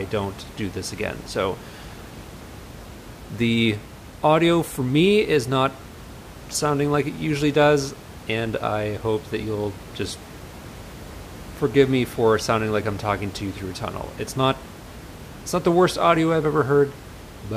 don't do this again. So the audio for me is not sounding like it usually does, and I hope that you'll just forgive me for sounding like I'm talking to you through a tunnel. It's not it's not the worst audio I've ever heard,